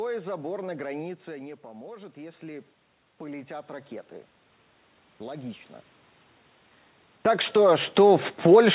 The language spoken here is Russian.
забор на границе не поможет, если полетят ракеты. Логично. Так что, что в Польше,